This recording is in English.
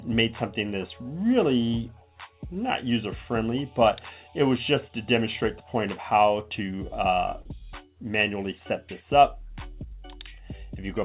made something that's really not user friendly, but it was just to demonstrate the point of how to uh, manually set this up. If you go